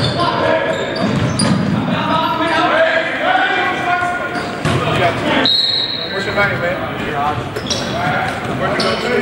Everybody, man. where you go to school